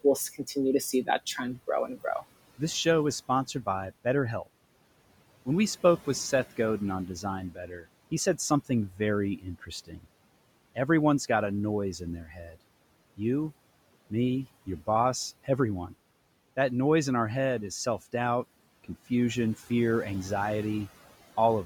we'll continue to see that trend grow and grow. This show is sponsored by BetterHelp. When we spoke with Seth Godin on Design Better, he said something very interesting. Everyone's got a noise in their head. You, me, your boss, everyone. That noise in our head is self doubt, confusion, fear, anxiety, all of